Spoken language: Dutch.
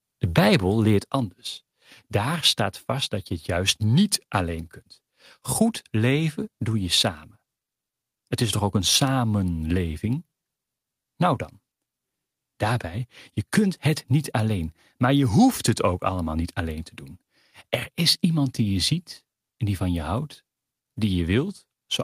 De Bijbel leert anders. Daar staat vast dat je het juist niet alleen kunt. Goed leven doe je samen. Het is toch ook een samenleving? Nou dan. Daarbij, je kunt het niet alleen, maar je hoeft het ook allemaal niet alleen te doen. Er is iemand die je ziet, en die van je houdt, die je wilt zoals